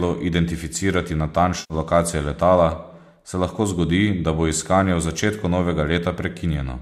identificirati natančne lokacije letala, se lahko zgodi, da bo iskanje v začetku novega leta prekinjeno.